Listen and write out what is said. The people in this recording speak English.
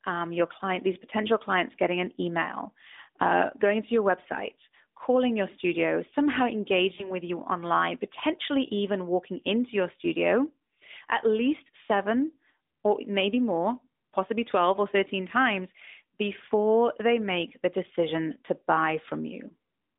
um, your client, these potential clients getting an email, uh, going to your website, calling your studio, somehow engaging with you online, potentially even walking into your studio at least seven or maybe more, possibly 12 or 13 times before they make the decision to buy from you.